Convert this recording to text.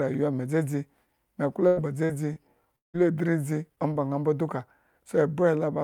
duka so, egbre he la ba